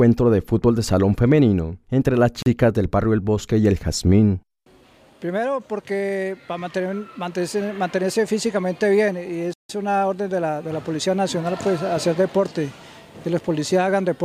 encuentro de fútbol de salón femenino entre las chicas del barrio El Bosque y El Jazmín. Primero porque para mantenerse, físicamente bien y es una orden de la, Policía Nacional pues hacer deporte, que los policías hagan